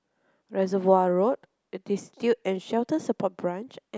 Reservoir Road Destitute and Shelter Support Branch